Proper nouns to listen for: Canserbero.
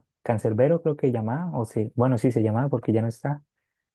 Canserbero creo que llamaba, o sí, bueno, sí se llamaba porque ya no está.